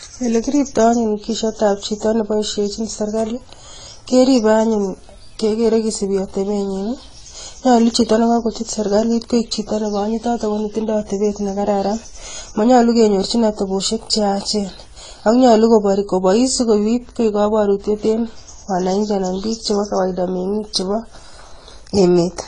Ole kiriptoo anyun kisiet ab chito neboishenchin serkalii, keribee anyun kegere kisiibi atebenyiiin I,nyolu chito nekokochut serkalit koik chito nekonyiitot ako netindoi atebet nekaran. Monyolu kenyoorchin atebosiek cheyaachen. Ak nyolu kobois, sikobiit koik koboorutiet en wananchi anan biik chebo kawaida, mengiik chebo emet.